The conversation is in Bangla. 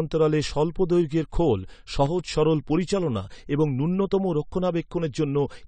সমান্তরালে স্বল্প দৈর্ঘ্যের খোল, সহজ সরল পরিচালনা এবং ন্যূনতম রক্ষণাবেক্ষণের জন্য